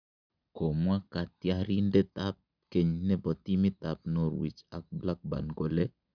Komwa katyarindet ab keny nebo timit ab norwich ak blackburn kole